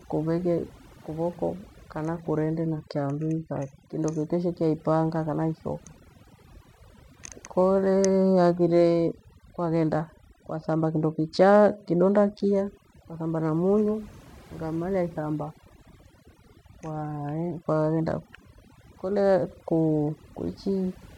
kuveghie kuvoko kana kirendina kyanduri kand kindo kyokyoshe ipanga kana ishoka kole haghile kwaghenda kuathamba kindokicha kidonda kiya kuathamba na munyu ukamimalia ithamba kuaghenda kole kichi